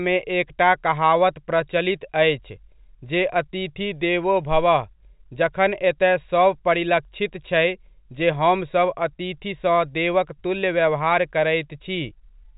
एकटा कहावत प्रचलित अछि, जे अतिथि देवो भवः जखन एतय सब परिलक्षित छै जे हमसब अतिथि सँ देवक तुल्य व्यवहार करैत छी।